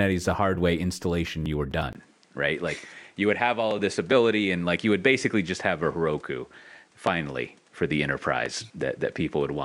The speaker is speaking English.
the hard way installation you were done right like you would have all of this ability and like you would basically just have a heroku finally for the enterprise that, that people would